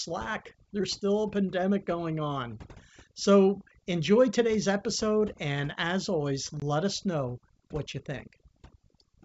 slack. There's still a pandemic going on. So enjoy today's episode, and as always, let us know what you think.